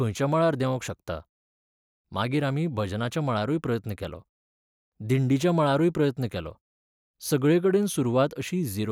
खंयच्या मळार देंवोंक शकता? मागीर आमी भजनाच्या मळारूय प्रयत्न केलो. दिंडीच्या मळारूय प्रयत्न केलो. सगळेकडेन सुरवात अशी